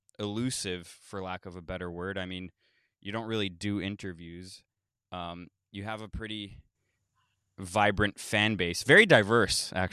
elusive, for lack of a better word. I mean, you don't really do interviews. Um, you have a pretty vibrant fan base, very diverse,